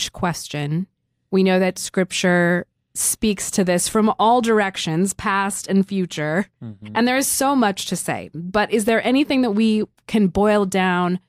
question. We know that scripture speaks to this from all directions, past and future. Mm-hmm. And there is so much to say. But is there anything that we can boil down,